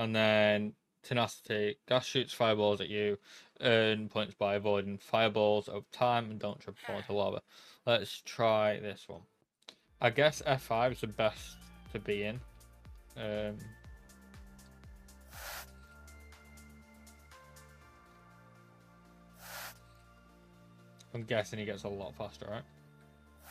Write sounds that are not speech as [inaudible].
And then tenacity. Ghast shoots fireballs at you. Earn points by avoiding fireballs over time and don't trip fall into [sighs] lava. Let's try this one. I guess F5 is the best to be in. Um, I'm guessing he gets a lot faster, right?